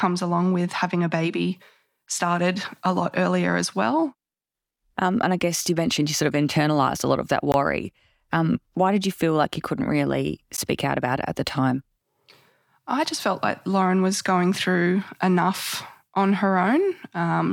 comes along with having a baby started a lot earlier as well. Um, and I guess you mentioned you sort of internalized a lot of that worry. Um, why did you feel like you couldn't really speak out about it at the time? I just felt like Lauren was going through enough on her own. Um,